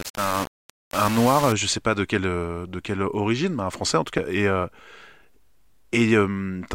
c'était un, noir, je sais pas de quelle, de quelle origine, mais un français en tout cas, Et, et putain,